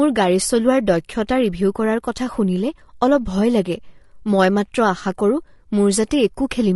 মোৰ গাড়ী চলোৱাৰ দক্ষতা ৰিভিউ কৰাৰ কথা শুনিলে অলপ ভয় লাগে। মই মাত্ৰ আশা কৰোঁ মোৰ যাতে একো